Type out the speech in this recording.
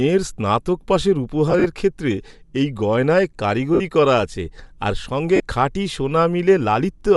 মেয়ের স্নাতক পাশের উপহারের ক্ষেত্রে এই গয়নায় কারিগরি করা আছে আর সঙ্গে খাঁটি সোনা মিলে লালিত্য